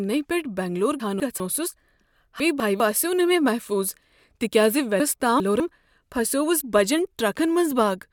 چنئی پیٹھٕ بنگلور گژھان اوسس ،ہایوے باسیوٚو نہٕ مےٚ محفوظ تکیازِ ویلورس تام پھسیوس بجن ٹرکن منز باگ۔